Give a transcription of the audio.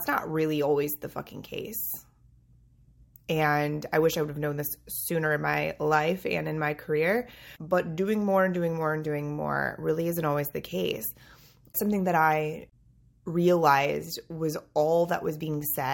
not really always the fucking case. And I wish I would have known this sooner in my life and in my career. But doing more and doing more and doing more really isn't always the case. Something that I realized was all that was being said